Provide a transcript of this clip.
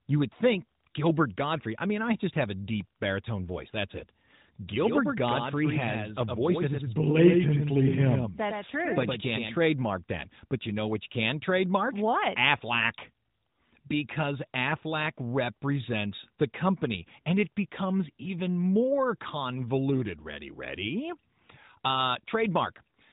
You would think Gilbert Gottfried. I mean, I just have a deep baritone voice. That's it. Gilbert Gottfried has a voice that is blatantly him. That's true. But you can't trademark that. But you know what you can trademark? What? Aflac because Aflac represents the company. And it becomes even more convoluted. Ready, ready? Uh, trademark.